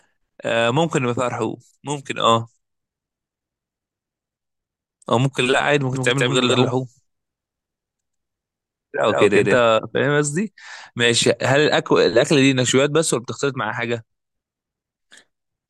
آه ممكن يبقى فيها لحوم ممكن اه او ممكن لا عادي ممكن تعمل من غير لحوم لا وكده انت فاهم قصدي ماشي هل الاكل الاكله دي نشويات بس ولا بتختلط معاها حاجه